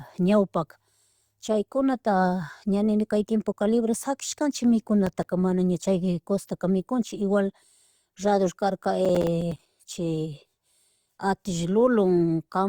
ñawpaka chaykunata ña nini kay tiempoka libre shakishkanchik mikunataka mana ña chay cositaka mikunchik igual rador karka chi atill lulun